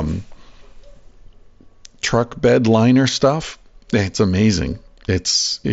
truck bed liner stuff. It's amazing. It's